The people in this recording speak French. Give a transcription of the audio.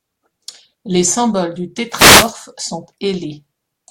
Les symboles du tétramorphe sont ailés.